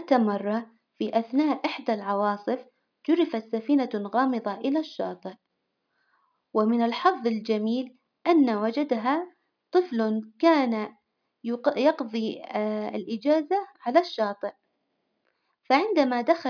مرة في أثناء إحدى العواصف جرفت سفينة غامضة إلى الشاطئ، ومن الحظ الجميل أن وجدها طفل كان يق- يقضي الإجازة على الشاطئ، فعندما دخل